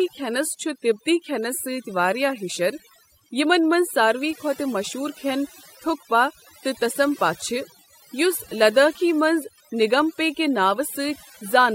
کھیٚنس چُھ تِبتی کھیٚنس سۭتۍ واریاہ ہِشر، یِمن منٛزٕ ساروٕے کھۄتہٕ مشہوٗر کھیٚن تھوکپا تہٕ تسمپا چھِ، یُس لدٲخی منٛز نگمپے کہِ ناوٕ سۭتۍ زانٛنہٕ